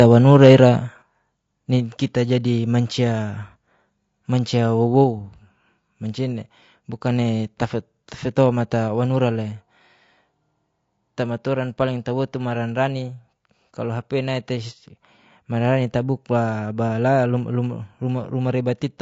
tawanura ira nai kita jadi mancia wouwo, bukan'e ttafito mata wanura le. Tamatoran paling tawotu maranrani kalo hp nai te tabukba bahala rumara bait'i to